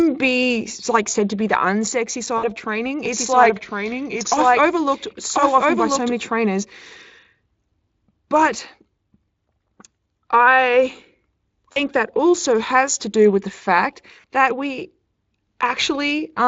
be like said to be the unsexy side of training. It's like it's off, overlooked so often by so many trainers. But I think that also has to do with the fact that we actually